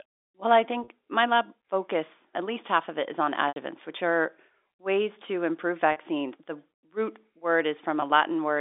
Well, I think my lab focus, at least half of it is on adjuvants, which are ways to improve vaccines. The root word is from a Latin word